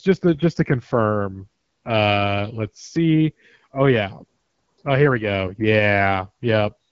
just to just to confirm. Uh, let's see. Oh yeah. Oh, here we go. Yeah. Yep.